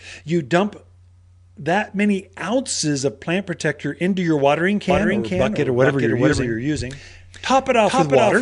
You dump that many ounces of plant protector into your watering can or bucket or whatever you're using. Top it off with water